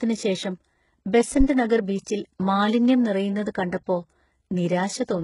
ശേഷം ബെസന്റ് നഗർ ബീച്ചിൽ മാലിന്യം നിറയുന്നത് കണ്ടപ്പോ നിരാശ തോന്നി.